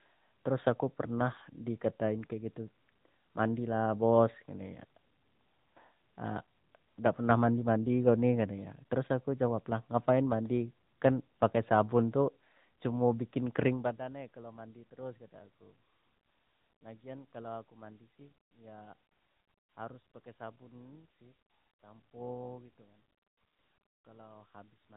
terus aku pernah di katain kek gitu, mandi lah boss dak pernah mandi-mandi kau ni, terus aku jawab lah ngapain mandi kan pake sabun tu cumo bikin kering badan bae kalau mandi terus kato aku nah gitu, lagian kalau aku mandi sih iya harus pake sabun sih, shampoo gitu kan kalau habis